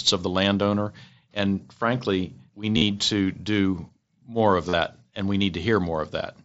of the landowner. And frankly, we need to do more of that and we need to hear more of that.